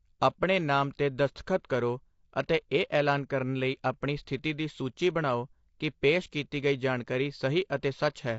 ਆਪਣੇ ਨਾਮ 'ਤੇ ਦਸਤਖਤ ਕਰੋ ਅਤੇ ਇਹ ਐਲਾਨ ਕਰਨ ਲਈ ਆਪਣੀ ਸਥਿਤੀ ਦੀ ਸੂਚੀ ਬਣਾਓ ਕਿ ਪੇਸ਼ ਕੀਤੀ ਗਈ ਜਾਣਕਾਰੀ ਸਹੀ ਅਤੇ ਸੱਚ ਹੈ।